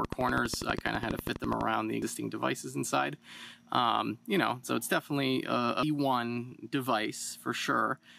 corners. I kind of had to fit them around the existing devices inside. Um, you know, so it's definitely a a V1 device for sure.